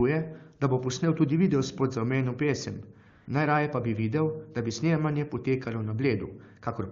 da bo posnel tudi videospot za omenjeno pesem, najraje pa bi videl, da bi snemanje potekalo na Bledu, kakor